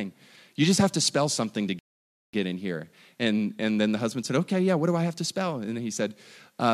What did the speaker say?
You just have to spell something to get in here. And, and then the husband said, Okay, yeah, what do I have to spell? And he said, uh,